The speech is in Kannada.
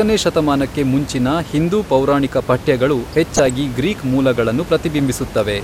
ಶತಮಾನಕ್ಕೆ ಮುಂಚಿನ ಹಿಂದೂ ಪೌರಾಣಿಕ ಪಠ್ಯಗಳು ಹೆಚ್ಚಾಗಿ ಗ್ರೀಕ್ ಮೂಲಗಳನ್ನು ಪ್ರತಿಬಿಂಬಿಸುತ್ತವೆ.